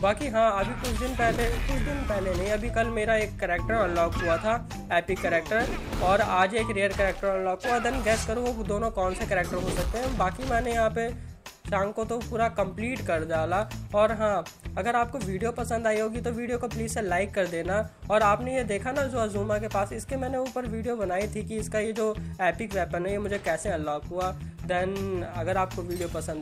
बाकी हाँ अभी कुछ दिन पहले कुछ दिन पहले नहीं अभी कल मेरा एक करेक्टर अनलॉक हुआ था एपिक करेक्टर और आज एक रेयर करेक्टर अनलॉक हुआ देन गैस करो वो दोनों कौन से करेक्टर हो सकते हैं बाकी मैंने यहाँ पे टांग को तो पूरा कंप्लीट कर डाला और हाँ अगर आपको वीडियो पसंद आई होगी तो वीडियो को प्लीज़ से लाइक कर देना और आपने ये देखा ना जो अजूमा के पास इसके मैंने ऊपर वीडियो बनाई थी कि इसका ये जो एपिक वेपन है ये मुझे कैसे अनलॉक हुआ देन अगर आपको वीडियो पसंद